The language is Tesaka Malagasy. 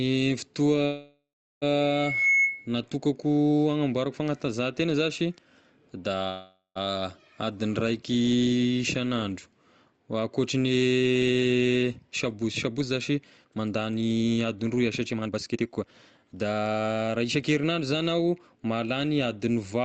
ny fotoa natokako anamboarako fanatanzahantegna zashy da adin'ny raiky isan'andro, a- akoatrane sabosy, sabosy zashy mandagny andin'ny roy iaho satria magnano basikety eky koa, da raha isan-kerinandro zagny iaho mahalany adin'ny